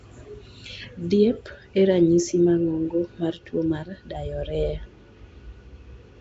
Diep e ranyisi maduong mar tuwo mar giardia.